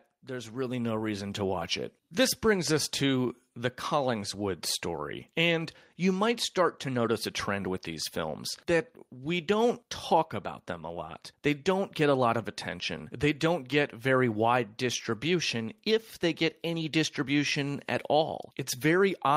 there's really no reason to watch it. This brings us to the Collingswood story. And you might start to notice a trend with these films that we don't talk about them a lot. They don't get a lot of attention. They don't get very wide distribution, if they get any distribution at all. It's very